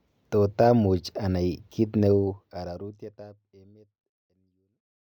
tot amuch anai ki neu arorutyet ab emet en yun ii